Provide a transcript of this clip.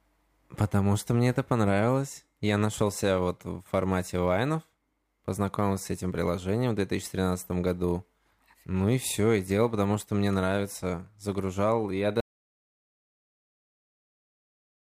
Потому что мне это понравилось. Я нашелся вот в формате вайнов, познакомился с этим приложением в 2013 году. Ну и все, и делал, потому что мне нравится. Загружал. Я даже